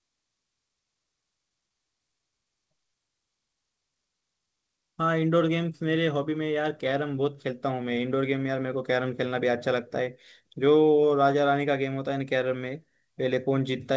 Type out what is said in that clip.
हाँ indoor games मेरे hobby में यार कैरम बहुत खेलता हूँ मैं इंडोर गेम यार मेरे को कैरम खेलना भी अच्छा लगता है जो राजा रानी का गेम होता है ना कैरम में पहले कौन जीतता